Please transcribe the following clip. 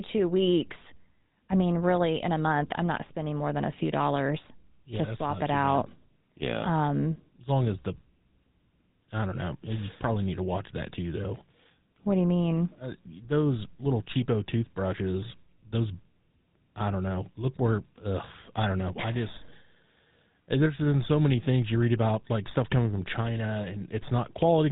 two weeks, I mean, really in a month, I'm not spending more than a few dollars yeah, to swap it out. Bad. Yeah. Um, as long as the, I don't know. You probably need to watch that too, though. What do you mean? Uh, those little cheapo toothbrushes. Those, I don't know. Look where. Ugh, I don't know. I just. there's been so many things you read about, like stuff coming from China, and it's not quality